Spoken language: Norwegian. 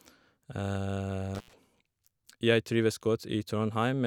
Jeg trives godt i Trondheim,